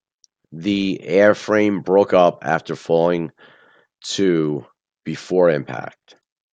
The airframe broke up after falling to before impact.